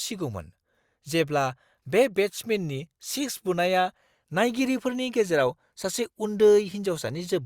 थाद'सिगौमोन, जेब्ला बे बेट्समेननि सिक्स बुनाया नायगिरिफोरनि गेजेराव सासे उन्दै हिन्जावसानि